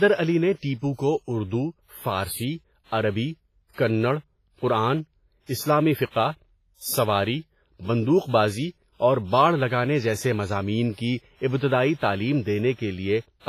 علی نے ٹیپو کو اردو، فارسی، عربی، کنَڑ، قرآن، اسلامی فقہ، سواری، بندوق بازی اور باڑ لگانے جیسے مضامین کی ابتدائی تعلیم دینے کے لیے